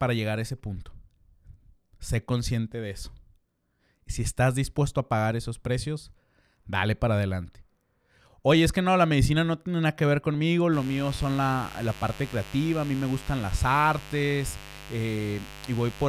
para llegar a ese punto. Sé consciente de eso. Y si estás dispuesto a pagar esos precios, dale para adelante. Oye, es que no, la medicina no tiene nada que ver conmigo, lo mío son la, parte creativa, a mí me gustan las artes eh, y voy por